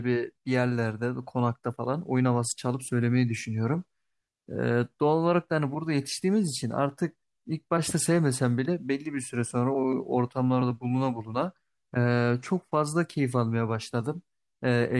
bir, bir yerlerde, konakta falan oyun havası çalıp söylemeyi düşünüyorum. Ee, doğal olarak da hani burada yetiştiğimiz için artık ilk başta sevmesen bile belli bir süre sonra o ortamlarda buluna buluna e, çok fazla keyif almaya başladım. E,